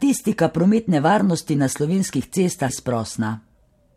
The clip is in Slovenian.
Statistika prometne varnosti na slovenskih cestah neizprosna.